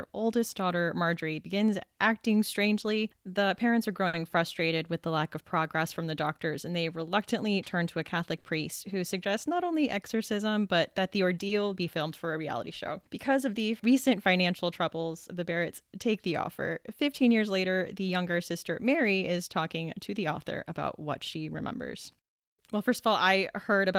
oldest daughter, Marjorie, begins acting strangely. The parents are growing frustrated with the lack of progress from the doctors, and they reluctantly turn to a Catholic priest who suggests not only exorcism, but that the ordeal be filmed for a reality show. Because of the recent financial troubles, the Barretts take the offer. 15 years later, the younger sister, Merry, is talking to the author about what she remembers. Well, first of all, I heard